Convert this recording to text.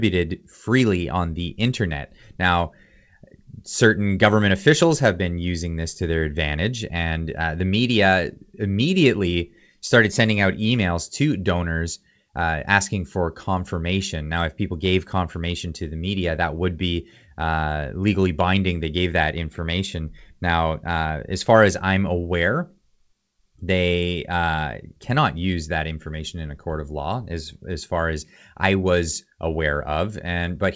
freely on the internet. Now, certain government officials have been using this to their advantage, and uh, the media immediately started sending out emails to donors uh, asking for confirmation. Now, if people gave confirmation to the media, that would be uh, legally binding. They gave that information. Now, uh, as far as I'm aware, they uh, cannot use that information in a court of law, as as far as I was aware of. And but